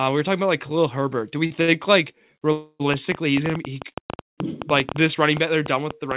we were talking about like Khalil Herbert. Do we think like realistically he's gonna be he, like this running back? They're done with the running back position